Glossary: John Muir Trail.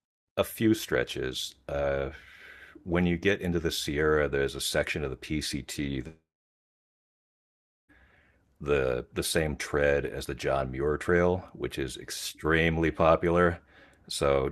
a few stretches. Uh, when you get into the Sierra, there's a section of the PCT that the the same tread as the John Muir Trail, which is extremely popular. So